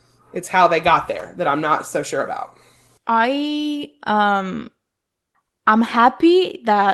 it's how they got there that I'm not so sure about. I um I'm happy